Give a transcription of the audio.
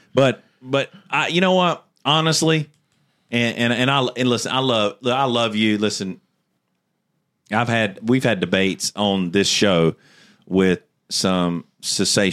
But but I, you know what? Honestly, and and and I and listen, I love I love you. Listen, I've had we've had debates on this show with some cessationists